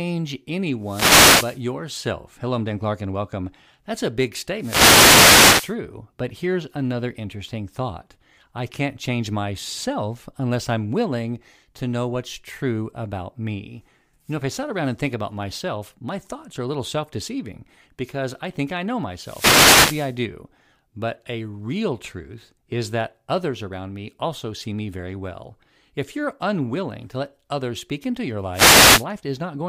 change anyone but yourself. Hello, I'm Dan Clark and welcome. That's a big statement because we know that it's true. But here's another interesting thought. I can't change myself unless I'm willing to know what's true about me. You know, if I sit around and think about myself, my thoughts are a little self deceiving because I think I know myself, and maybe I do. But a real truth is that others around me also see me very well. If you're unwilling to let others speak into your life, then life is not going